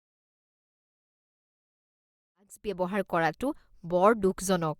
খেলুৱৈসকলে জয়ী হ'বলৈ ড্ৰাগছ ব্যৱহাৰ কৰাটো বৰ দুখজনক